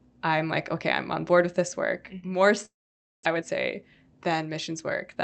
i'm like okay i'm on board with this work mm-hmm. more so i would say than missions work